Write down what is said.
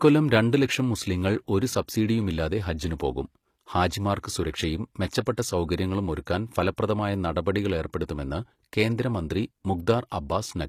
ഇക്കൊല്ലം രണ്ട് ലക്ഷം മുസ്ലീങ്ങൾ ഒരു സബ്സിഡിയുമില്ലാതെ ഹജ്ജിന് പോകും. ഹാജിമാർക്ക് സുരക്ഷയും, മെച്ചപ്പെട്ട സൗകര്യങ്ങളും ഒരുക്കാൻ ഫലപ്രദമായ നടപടികൾ ഏർപ്പെടുത്തുമെന്ന് കേന്ദ്രമന്ത്രി മുഖ്താർ അബ്ബാസ്